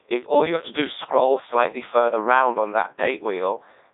if all you have to do is scroll slightly further round on that date wheel